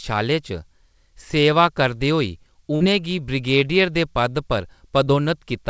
निदेशालय च सेवा करदे होई उʼनें गी ब्रिगेडियर दे पद पर पदोन्नत कीता